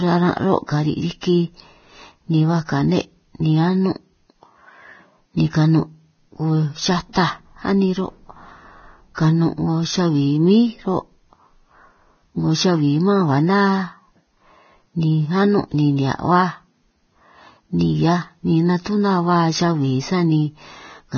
riñan ara' ruhuo' kari' ni baj kane' ni anun' ni kanun' 'ngo xataj anin' ro' kanun', 'ngo xabi mín, ruhuo' 'ngo xabi man a na, ni anun' ni nihia' baj ni hiaj ni natuna ba xabi sani